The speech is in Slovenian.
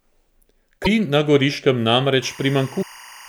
na Goriškem namreč primanjkuje!